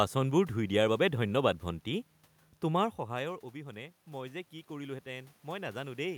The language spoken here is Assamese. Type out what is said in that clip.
বাচনবোৰ ধুই দিয়াৰ বাবে ধন্যবাদ ভণ্টী। তোমাৰ সহায়ৰ অবিহনে মই যে কি কৰিলোহেঁতেন মই নাজানো দেই।